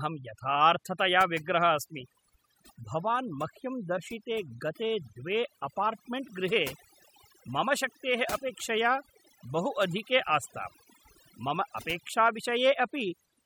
अहम् यथार्थतया व्यग्रः अस्मि, भवान् मह्यं दर्शिते गते द्वे अपार्ट्मेण्ट्गृहे मम शक्तेः अपेक्षया बहु अधिके आस्ताम्, मम अपेक्षाविषये अपि